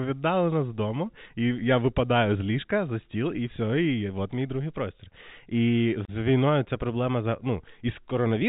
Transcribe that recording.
віддалено з дому, і я випадаю з ліжка за стіл, і все, і от мій другий простір. І з війною ця проблема за ну, і з коронавірусом,